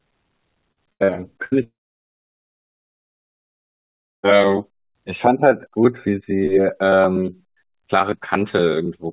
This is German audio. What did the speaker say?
ja, kann Ähm, ich fand halt gut, wie sie ähm, klare Kante irgendwo